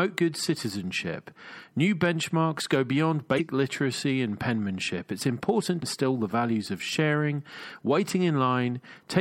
good citizenship. New benchmarks go beyond basic literacy and penmanship. It's important instill the values of sharing, waiting in line,